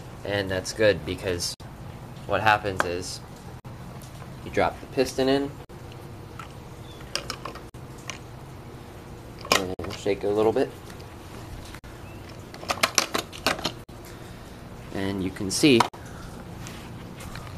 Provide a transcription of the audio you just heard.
And that's good because what happens is you drop the piston in, and shake it a little bit. and you can see